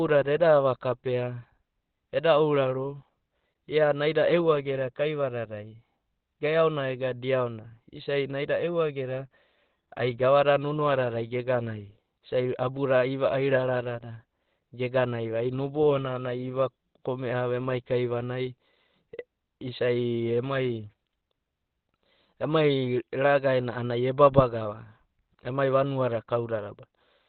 dadai eda ava kapea, eda ouraro, ia naida euage da kaiva dadai gai a ona ega dia ona, isai naida euaage da ai gava da nonoa ge dada ge ganai isai abuda iva airara dada geganai va, isai ai nobo’o na a’anana iva komea va emai kaiva nai isai emai, emai ragae na ai e’babagava emai vanua da kandada,